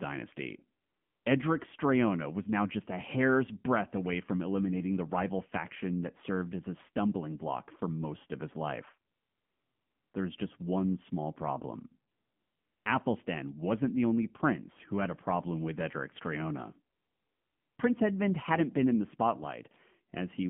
Dynasty. Edric Streona was now just a hair's breadth away from eliminating the rival faction that served as a stumbling block for most of his life. There was just one small problem. Athelstan wasn't the only prince who had a problem with Edric Streona. Prince Edmund hadn't been in the spotlight, as he